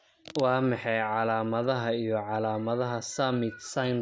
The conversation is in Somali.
Waa maxay calaamadaha iyo calaamadaha Summitt